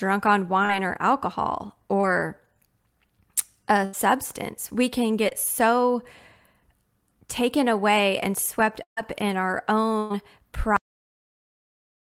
drunk on wine or alcohol or a substance. We can get so taken away and swept up in our own pride